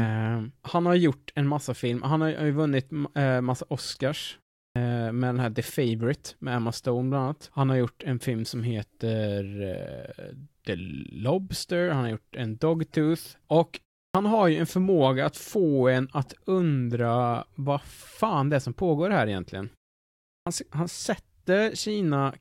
-hmm. eh, han har gjort en massa film, han har, ju vunnit eh, massa Oscars eh, med den här The Favourite med Emma Stone bland annat. Han har gjort en film som heter eh, The Lobster, han har gjort en Dogtooth och han har ju en förmåga att få en att undra vad fan det är som pågår här egentligen. Han, han sätter sina